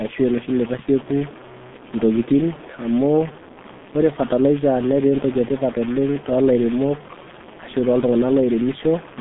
ashu enoshi naitasieku intokitin. Amu ore fertilizer netaa entoki e tipat oleng' too lairemok ashu tooltung'anak loiremisho